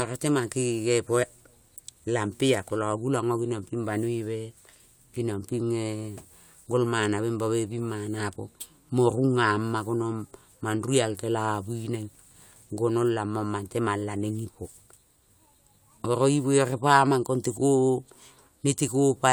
tematema kegege poea lampea kolo gulang ngo geniongping banoime gol manabe be bimanapo, mungo rungama gonong mangnual kelabu neng gonong lamong mangtemang la neng ipoea. Oro ibuere uamong, kongteko neteko